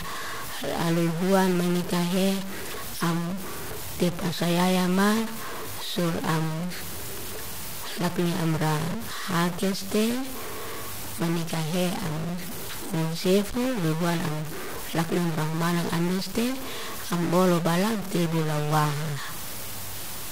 alehuan mainikahe. Am tep asayayama sul am laknia amra hak keste manikahe am husefo loy huan am laknam rau manang aneste ambolo balam te bolau wa ha.